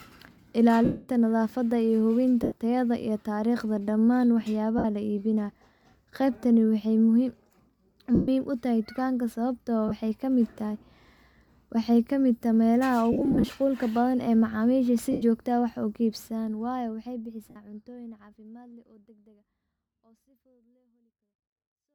ilaalinta nadaafadda, iyo hubinta tayada iyo taariikhda dhammaan waxyaabaha la iibinayo. Qaybtani waxay muhiim u tahay dukaanka sababtoo ah waxay ka mid tahay meelaha ugu mashquulka badan ee macaamiishu si joogto ah wax uga iibsadaan, waayo waxay bixisaa cuntooyin caafimaad leh, degdeg ah oo si fudud loo heli karo. Sidoo